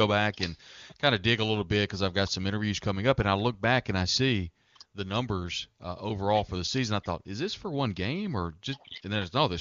back and kind of dig a little bit because I've got some interviews coming up, and I look back and I see the numbers uh, overall for the season. I thought, is this for one game or just? And then it's no, this